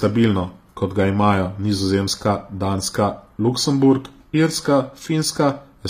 stabilno, kot ga imajo Nizozemska, Danska, Luksemburg, Irska, Finska,